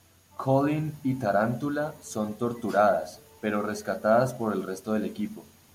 Colleen y Tarantula son torturadas, pero rescatadas por el resto del equipo.